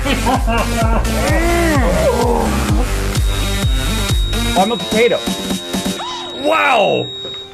mm. I'm a potato. Wow!